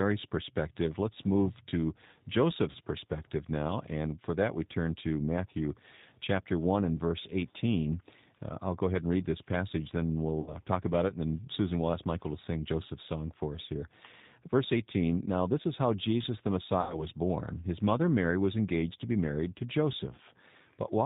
Mary's perspective. Let's move to Joseph's perspective now. And for that, we turn to Matthew chapter 1 and verse 18. Uh, I'll go ahead and read this passage, then we'll talk about it, and then Susan will ask Michael to sing Joseph's song for us here. Verse 18 Now this is how Jesus the Messiah was born. His mother Mary was engaged to be married to Joseph. But while